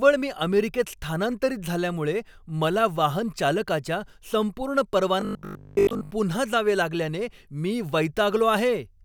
मी अमेरिकेत स्थानांतरित झाल्यामुळे मला वाहनचालकाच्या संपूर्ण परवाना प्रक्रियेतून पुन्हा जावे लागल्याने मी वैतागलो आहे.